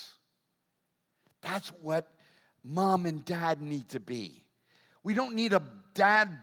That's what mom and dad need to be. We don't need a dad